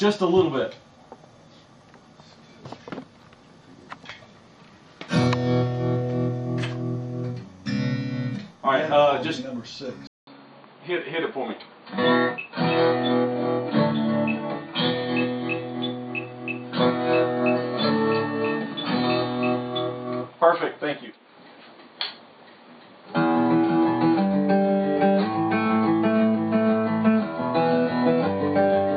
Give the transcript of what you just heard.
just a little bit. All right, uh, just number six. Hit hit it for me. Perfect. Thank you.